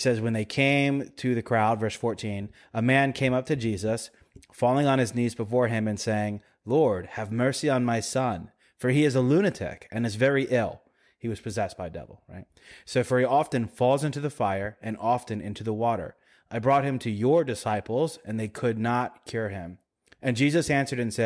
says when they came to the crowd, verse fourteen, a man came up to Jesus, falling on his knees before him and saying, "Lord, have mercy on my son, for he is a lunatic and is very ill." He was possessed by a devil, right? So, for he often falls into the fire and often into the water. I brought him to your disciples, and they could not cure him. And Jesus answered and